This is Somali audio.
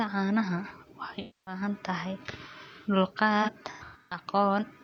caanaha waxay baahan tahay dulqaad, aqoon,